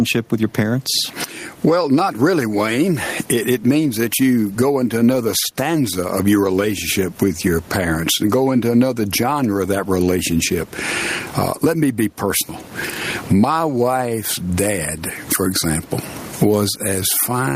with your parents? Well, not really, Wayne. It, it means that you go into another stanza of your relationship with your parents and go into another genre of that relationship. Uh, let me be personal. My wife's dad, for example, was as fine